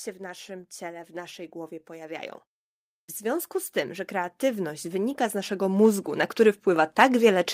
się w naszym ciele, w naszej głowie pojawiają. w związku z tym, że kreatywność wynika z naszego mózgu, na który wpływa tak wiele czynników,